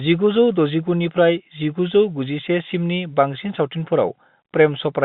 1969 निफ्राय 1991 सिमनि बांसिन सावथुनफोराव प्रेम